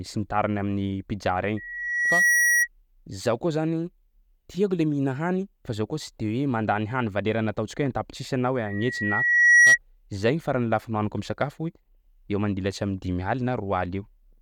sy tariny amin'ny pizza regny fa zaho koa zany tiako le mihina hany fa zaho koa tsy de hoe mandany hany valeranà ataontsika hoe an-tapitrisa na hoe agn'hetsy na fa zay ny farany lafo nohaniko am'sakafo hoe eo am'mandilatsy am'dimy aly na roa aly eo.